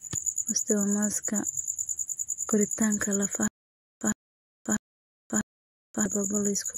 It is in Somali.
Osteomaska (koritaanka lafaha) sababo la isku